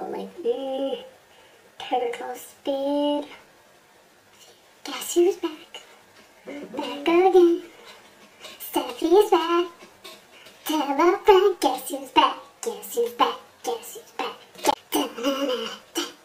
like mm, critical speed. Guess who's back? Back again. Steffi's back. Tell a friend, guess who's back? Guess who's back?